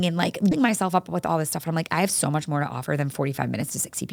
and like myself up with all this stuff. And I'm like, I have so much more to offer than 45 minutes to 60